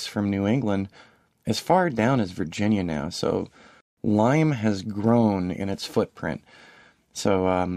from New England as far down as Virginia now. So Lyme has grown in its footprint. So, um,